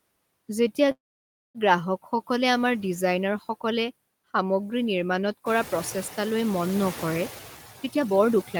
যেতিয়া গ্ৰাহকসকলে আমাৰ ডিজাইনাৰসকলে সামগ্ৰী নিৰ্মাণত কৰা প্ৰচেষ্টালৈ মন নকৰে তেতিয়া বৰ দুখ